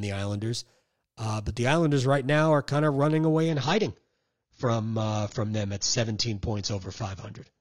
the Islanders. Uh, but the Islanders right now are kind of running away and hiding from uh, from them at 17 points over 500,